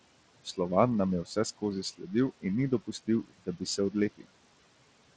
Slovan nam je vseskozi sledil in ni dopustil, da bi se odlepili.